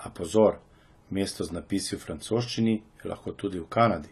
A pozor, mesto z napisi v francoščini je lahko tudi v Kanadi!